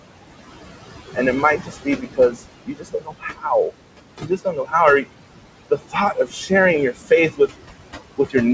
And it might just be because you just don't know how. You just don't know how. Or the thought of sharing your faith with, with your